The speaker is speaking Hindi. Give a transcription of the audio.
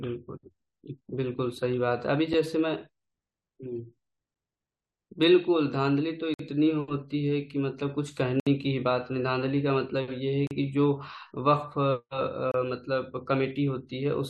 बिल्कुल बिल्कुल सही बात है अभी जैसे मैं हम्म, बिल्कुल धांधली तो इतनी होती है कि मतलब कुछ कहने की ही बात नहीं धांधली का मतलब ये है कि जो वक्फ अ, अ, मतलब कमेटी होती है उसके